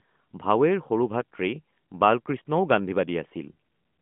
ভাৱেৰ সৰু ভাতৃ বালকৃষ্ণও গান্ধীবাদী আছিল।